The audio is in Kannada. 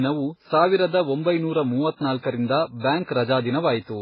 ದಿನವು, ಸಾವಿರದ ಒಂಬೈನೂರ ಮೂವತ್ನಾಲ್ಕರಿಂದ ಬ್ಯಾಂಕ್ ರಜಾದಿನವಾಯಿತು.